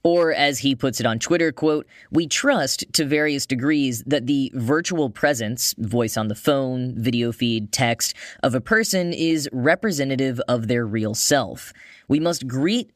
Or, as he puts it on Twitter, quote, we trust to various degrees that the virtual presence, voice on the phone, video feed, text, of a person is representative of their real self. We must greet